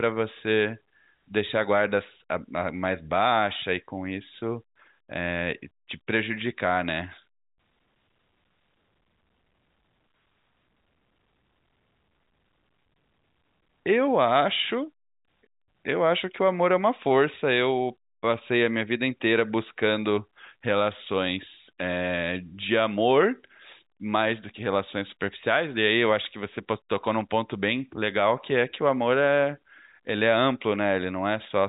para você deixar a guarda s- a- a- mais baixa e com isso é, te prejudicar, né? Eu acho, eu acho que o amor é uma força. Eu passei a minha vida inteira buscando relações é, de amor. mais do que relações superficiais, e aí eu acho que você po- tocou num ponto bem legal, que é que o amor é, ele é amplo, né? Ele não é só